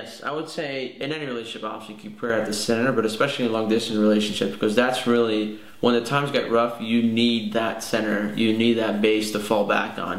Yes, I would say in any relationship, obviously keep prayer at the center, but especially in long distance relationships, because that's really when the times get rough, you need that center, you need that base to fall back on.